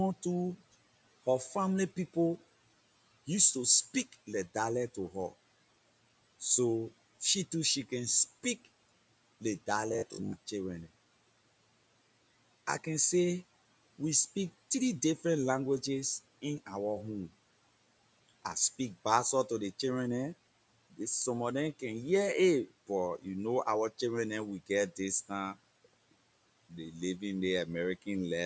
too her family people use to speak leh dialect to her so she too she can speak ley dialect to my children neh I can say we speak three different languages in our home I speak bassa to ley children neh some mor neh can hear a but you know our children neh we get this time ley living ley american